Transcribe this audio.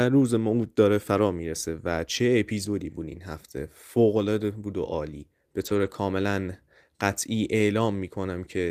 روز موعود داره فرا میرسه و چه اپیزودی بود این هفته العاده بود و عالی به طور کاملا قطعی اعلام میکنم که